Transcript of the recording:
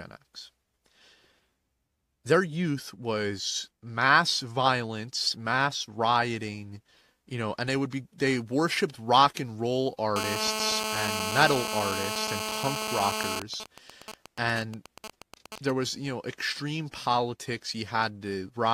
Gen X. Their youth was mass violence, mass rioting, you know, and they would be, they worshiped rock and roll artists and metal artists and punk rockers. And there was you know extreme politics you had the